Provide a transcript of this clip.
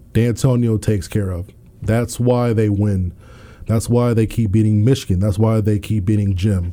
D'Antonio takes care of. That's why they win. That's why they keep beating Michigan. That's why they keep beating Jim.